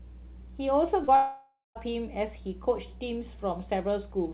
he also got him as he coached teams from several schools